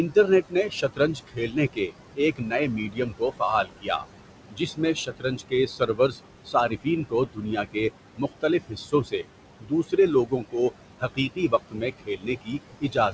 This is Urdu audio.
انٹرنیٹ نے شطرنج کھیلنے کے ایک نئے میڈیم کو فعال کیا، جس میں شطرنج کے سرورز صارفین کو دنیا کے مختلف حصوں سے دوسرے لوگوں کو حقیقی وقت میں کھیلنے کی اجازت